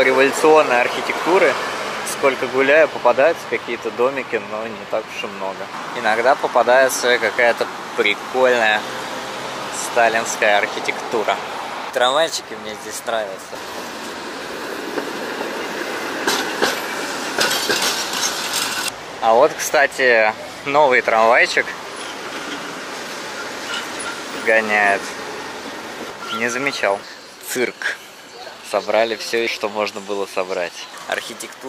революционной архитектуры, сколько гуляю, попадаются какие-то домики, но не так уж и много. Иногда попадается какая-то прикольная сталинская архитектура. Трамвайчики мне здесь нравятся. А вот, кстати, новый трамвайчик гоняет. Не замечал. Цирк. Собрали все, что можно было собрать. Архитектуру